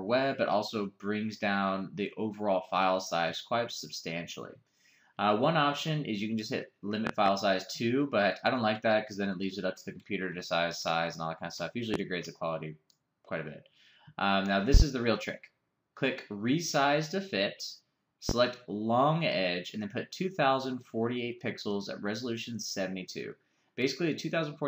web, but also brings down the overall file size quite substantially. Uh, one option is you can just hit limit file size 2, but I don't like that because then it leaves it up to the computer to decide size and all that kind of stuff. Usually degrades the quality quite a bit. Um, now this is the real trick. Click resize to fit, select long edge, and then put 2048 pixels at resolution 72. Basically 2048